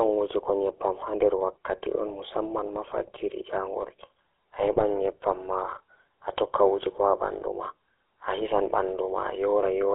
Jokkondir ndiyam ngam sabu hokkondir moƴƴaare so tawii ƴellii sabu ndiyam ɗe. Miɗo waawi heɓugol lotion walla cream ngoni moƴƴaare. Ɓeydu ko nguurndam he skin ngal sabu, njiddaade kadi holla sabu gasa ɓuri. Ko feewde, waawataa hokka lotion ngam njiddaade fowrude sabu kadi waɗtude ndiyam e leɗɗi ngal